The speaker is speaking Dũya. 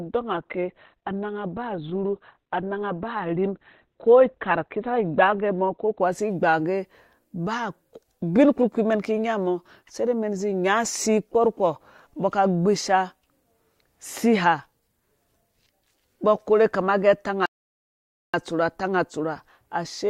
dɔdɔngake ananga baa uzurha ananga baa arhim ko ikar ki saki igbangga mɔ ko kuwa si igbangge baa ubin kpurkpi umɛn ki nya mɔ sedei umɛn izi inya. usin kpɔrukpɔ umbɔ ka agbisha usi ha umbɔ akore kama ge tang atsura atang atsura ashe